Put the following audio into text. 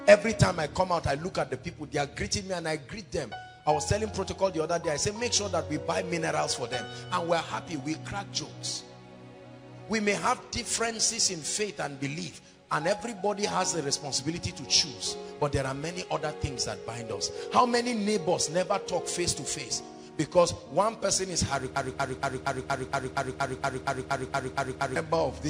Every time I come out, I look at the people. They are greeting me and I greet them. I was telling protocol the other day. I said, make sure that we buy minerals for them. And we're happy. We crack jokes. We may have differences in faith and belief. And everybody has the responsibility to choose. But there are many other things that bind us. How many neighbors never talk face to face? Because one person is Hare member of